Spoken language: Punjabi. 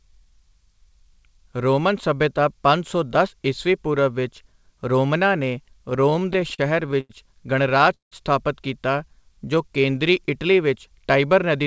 ਰੋਮਨ ਸੱਭਿਅਤਾ ਪੰਜ ਸੌ ਦਸ ਈ.ਪੂ. ਵਿੱਚ ਰੋਮਨਾਂ ਨੇ ਰੋਮ ਦੇ ਸ਼ਹਿਰ ਵਿੱਚ ਗਣਰਾਜ ਸਥਾਪਤ ਕੀਤਾ ਜੋ ਕੇਂਦਰੀ ਇਟਲੀ ਵਿੱਚ ਟਾਈਬਰ ਨਦੀ